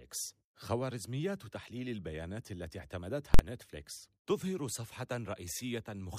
خوارزميات تحليل البيانات التي اعتمدتها نتفليكس تظهر صفحة رئيسية